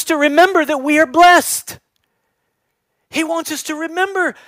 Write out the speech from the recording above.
to remember that we are blessed. He wants us to remember.